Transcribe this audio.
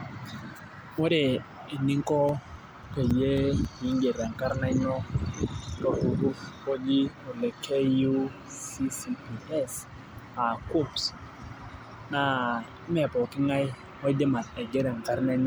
Ore eninko peyie iiger enkarna ino tolbuku oji ole KUCCP naa ime pooki ng'ae oidim aigero enkarna enye